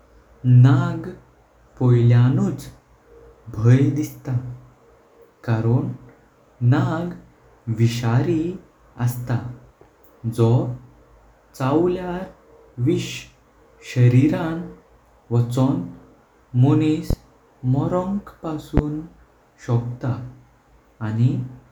नाग पॉयल्यांच भय दिसता कारण नाग विषारी अस्ता जो चावल्यार विष शरीरान वाचन मनिस मरोंक पासून शक्त। आणि